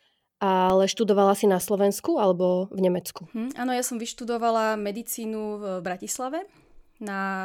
ale študovala si na Slovensku alebo v Nemecku? Hm, áno, ja som vyštudovala medicínu v Bratislave na